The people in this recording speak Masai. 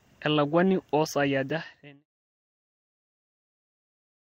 elakuani oosaai aja tenchoto ai o nairobi